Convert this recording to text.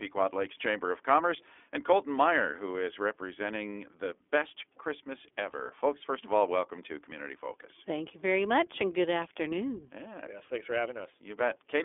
Pequot Lakes Chamber of Commerce, and Colton Meyer, who is representing the best Christmas ever. Folks, first of all, welcome to Community Focus. Thank you very much, and good afternoon. Yeah. Yes, thanks for having us. You bet. Katie,